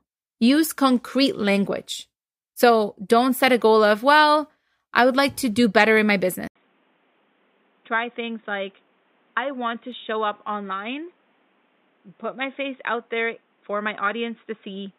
Use concrete language. So don't set a goal of, well, I would like to do better in my business. Try things like, I want to show up online, put my face out there for my audience to see,